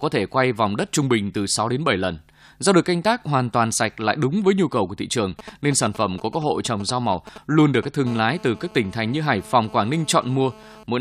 có thể quay vòng đất trung bình từ 6 đến 7 lần. Rau được canh tác hoàn toàn sạch lại đúng với nhu cầu của thị trường, nên sản phẩm của các hộ trồng rau màu luôn được các thương lái từ các tỉnh thành như Hải Phòng, Quảng Ninh chọn mua. Mỗi